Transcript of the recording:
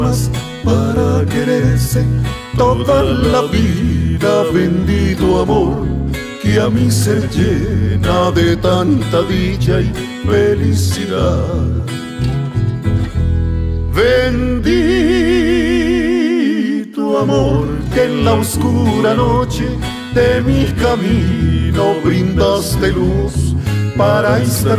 para quererse toda la vida. Bendito amor que a mí se llena de tanta dicha y felicidad. Bendito amor que en la oscura noche de mi camino brindaste luz para estar